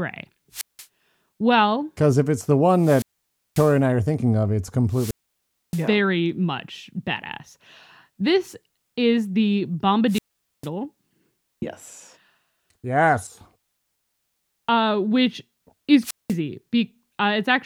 spray? Well, because if it's the one and I are thinking of, it's completely very much badass. This is the bombardier beetle. Yes. Yes. Uh, which is crazy. Be- uh, it's